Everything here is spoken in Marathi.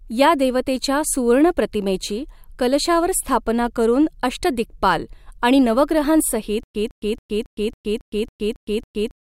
या देवतेच्या सुवर्णप्रतिमेची कलशावर स्थापना करून अष्टदिक्पाल आणि नवग्रहांसहित